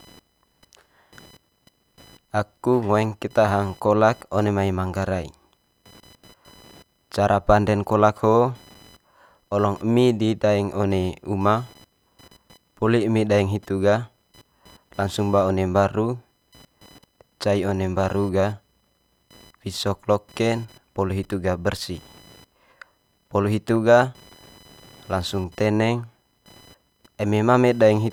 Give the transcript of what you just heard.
aku ngoeng keta hang kolak one mai manggarai. Cara pande'n kolak ho olong emi di daeng one uma, poli emi daeng hitu ga langsung ba one mbaru, cai one mbaru ga wisok loke'n poli hitu gah bersi. Poli hitu gah langsung teneng, eme mame daeng